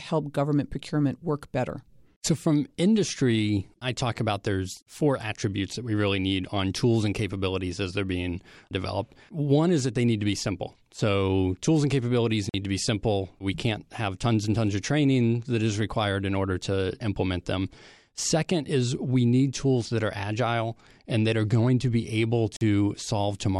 help government procurement work better? So, from industry, I talk about there's four attributes that we really need on tools and capabilities as they're being developed. One is that they need to be simple. So, tools and capabilities need to be simple. We can't have tons and tons of training that is required in order to implement them. Second is we need tools that are agile and that are going to be able to solve